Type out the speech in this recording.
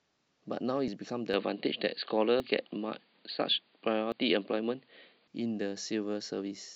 but now it's become about the advantages that scholar get such as priority employment in the civil service